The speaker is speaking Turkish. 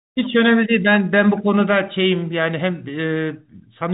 Hiç önemli değil. Ben ben bu konuda şeyim yani hem e,